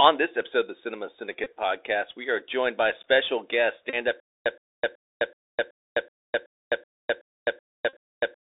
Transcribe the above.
On this episode of the Cinema Syndicate podcast, we are joined by special guest stand up